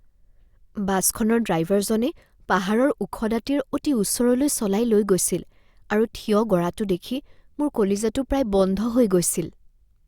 বাছখনৰ ড্ৰাইভাৰজনে পাহাৰৰ ওখ দাঁতিৰ অতি ওচৰলৈ চলাই লৈ গৈছিল আৰু থিয় গৰাটো দেখি মোৰ কলিজাটো প্ৰায় বন্ধ হৈ গৈছিল